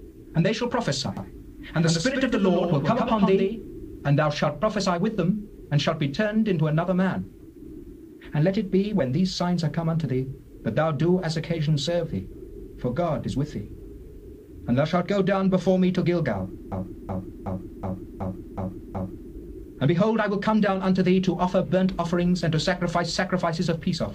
And they shall prophesy. And the Spirit of the Lord will come upon thee, and thou shalt prophesy with them, and shalt be turned into another man. And let it be, when these signs are come unto thee, that thou do as occasion serve thee, for God is with thee and thou shalt go down before me to Gilgal. And behold, I will come down unto thee to offer burnt offerings and to sacrifice sacrifices of peace